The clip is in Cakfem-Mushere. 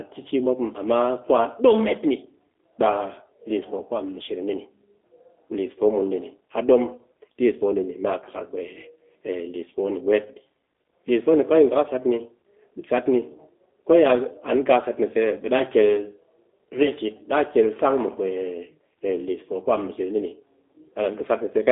a ci ci mop muw, amma ku a dom met ni ɓe a liis poo ku a mɨ mushere dee ni, liis poo mun dee ni, a dom liis poo dee ni ma kakar liis poo dee ni weet, liis poo ni ko yi ngha kɨnsat, yi sat ni, ko ya an kaa sat ni se ɓe daa kel retyit, daa kel sang mi liss poo ku a mɨ mushere dee ni, an kɨ sat ni se, kaa